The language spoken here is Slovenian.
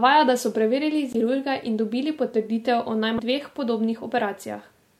Navaja, da so preverili kirurga in dobili potrditev o najmanj dveh podobnih operacijah.